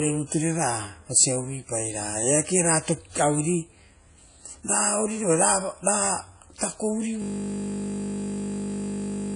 rutu ia ra oiso ra rera ueri ra takourivo